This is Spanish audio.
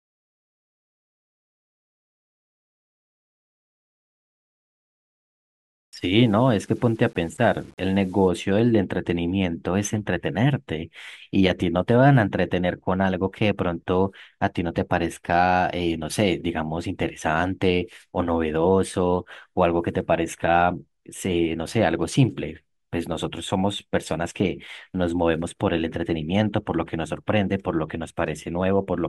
Sí, no, es que ponte a pensar, el negocio del entretenimiento es entretenerte y a ti no te van a entretener con algo que de pronto a ti no te parezca, eh, no sé, digamos, interesante o novedoso o algo que te parezca, se- no sé, algo simple. Pues nosotros somos personas que nos movemos por el entretenimiento, por lo que nos sorprende, por lo que nos parece nuevo, por lo